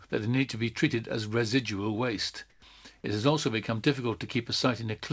that they need to be treated as residual waste. It has also become difficult to keep a site in a